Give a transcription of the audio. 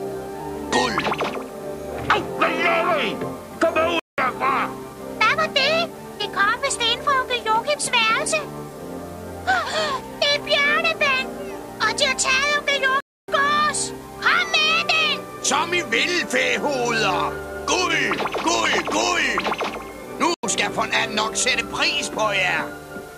Guld! Au, hvad laver I? Kom herfra! Hvad var det? Det kom vist ind fra onkel Joachims værelse. Det er bjørnebanden, og de har taget onkel Joachims gås. Kom med den! Som I vil, fæhoveder! Guld! Guld! skal få en nok sætte pris på jer.